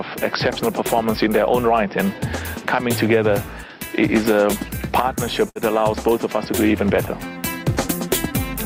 exceptional performance in their own right, and coming together is a partnership that allows both of us to do even better